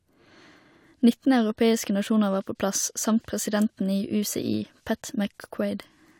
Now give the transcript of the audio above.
19 europeiske nasjoner var på plass, samt presidenten i UCI, Pat McQuaid.